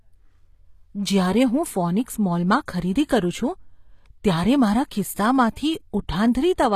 જ્યારે હું ફોનિક્સ મોલમાં ખરીદી કરું છું, ત્યારે મારા ખિસ્સામાંથી ઉઠાંતરી થવા